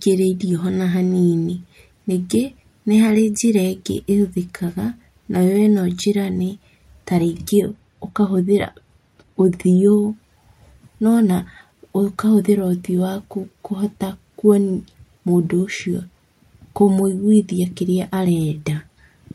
ndahingĩrĩirio ona hanini. Ningĩ nĩharĩ njĩra ingĩ ĩhũthĩkaga, nayo ĩno njĩra nĩ tarĩngĩ ũkahũthĩra ũthiũ no ona ũkahũthĩra ũthiũ waku kũhota kuona mũndũ ũcio kũmuĩgũithia kĩrĩa arenda.